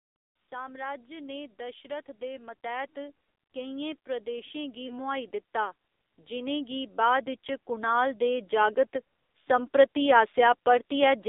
साम्राज्य ने दशरथ दे मतैह्त केइयें प्रदेशें गी मोहाई दित्ता, जि'नें गी बाद इच कुणाल दे जागत संप्रति आसेआ परतियै